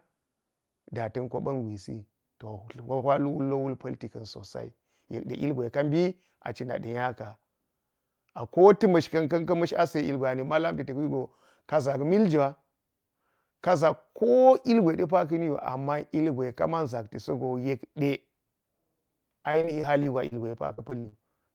datan kopan guisi to huya wulwo wul palti kan sosai yekde ilgwe kabi a cina da nya ka, ako. Ta mshikan ƙa mash aase ilgwe miljwa kazak miljwa. Kazak ko ilgwe depa kaliwu amma ilgwe kaman zakti sowa yekde ainihi hali gwa ilgwe de pa ka paliwu